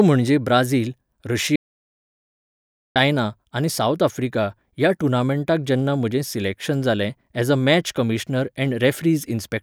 म्हणजे Brazil, Russia, China आनी South Africa, ह्या टुर्नामेंटाक जेन्ना म्हजें सिलेक्शन जालें as a match commissioner and referees inspector.